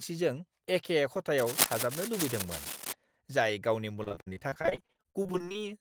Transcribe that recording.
मानसिजों एखे खथायाव थाजाबनो लुबैदोंमोन, जाय गावनि मुलाम्फानि थाखाय गुबुननि